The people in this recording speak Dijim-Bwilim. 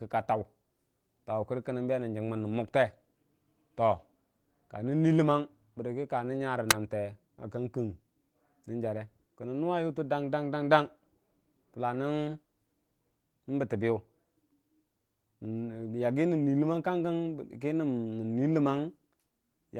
ka taw a tau a kwir go nyənkə kə kənən benən jing mən nən mukte ka nən nuu ləmmenng bərəkə ka nən nyarə namte kang kən nən jare kənən mwa nʊwa yʊte dang dang gəlla nən bəttəbəyʊ nən nu ləmmang kang gən